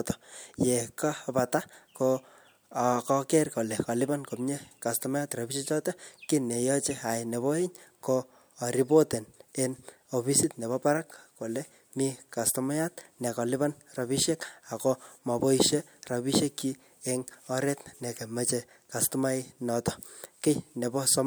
chotok. Yekaipata, ko um ko aker kole kalipan komyee rabisiek chotok. Kiy nebo aeng neyache ayai ko aripoten en ofisit nebo barak kole miy kastomaiyat ne kalipan rabisiek ako maboisie rabisiek chik eng oret nekameche kastomaiyat notok. Kiy nebo